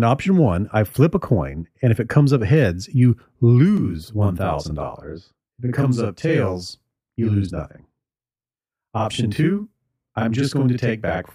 option one, I flip a coin, and if it comes up heads, you lose $1,000. If it comes up tails, you lose nothing. Option two, I'm just going to take back